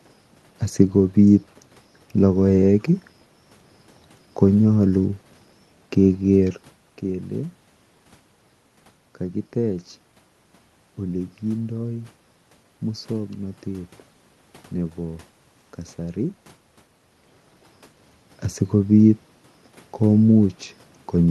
asikopit logoek konyalu keker kele kakitech ole kindai muswoknotet nepo kasari asikopit komuch